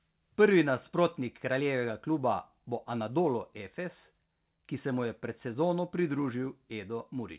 Prvi nasprotnik kraljevega kluba bo Anadolu Efes, ki se mu je pred sezono pridružil Edo Murić.